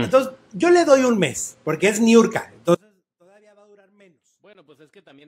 Entonces, yo le doy un mes, porque es Niurka.